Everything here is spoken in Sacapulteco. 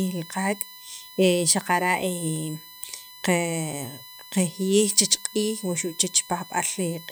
qaak' xaqara' qa xaqara' qe qajiyij chech q'iij wuxu' chech pajb'al